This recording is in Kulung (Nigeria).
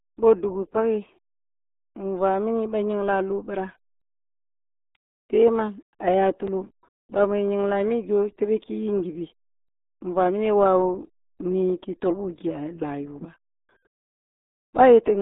ɓoh dughu paghe nvuah mini ɓah yingla a loh pirah the man a ya tulo ɓah mu ya yingla a migho tebe khi yib ngibi nvuah mini ya wawu niyi khi tol ɓoh ghi a lah yo ba, ɓoh a yete